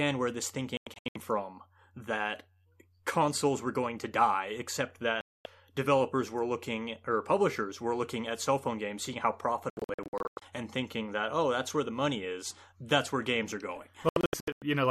where this thinking came from that consoles were going to die except that developers were looking or publishers were looking at cell phone games seeing how profitable they were and thinking that oh that's where the money is that's where games are going well there's a, you know